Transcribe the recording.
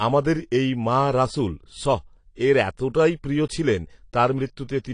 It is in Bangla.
আমাদের এই মা রাসুল সঃ এর এতটাই প্রিয় ছিলেন তার মৃত্যুতে তিনি